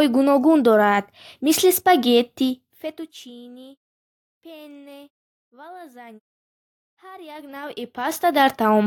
гуногун дорад, мисли спагетти, феттучини, пенне ва лазаня. Ҳар як навъи паста дар